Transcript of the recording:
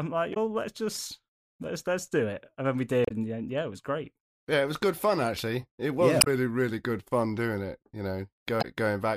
I'm like, well, let's just let's let's do it. And then we did, and yeah, it was great. Yeah, it was good fun actually. It was yeah. really, really good fun doing it. You know, go, going back